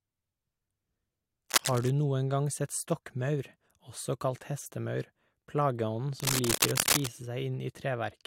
Har du noen gang sett stokkmaur, også kalt hestemaur, plageånden som liker å spise seg inn i treverket?